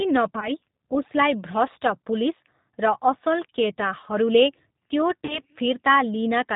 नपाई, उसलाई भ्रष्ट पुलिस र असल केटाहरूले त्यो टेप फिर्ता लिनाका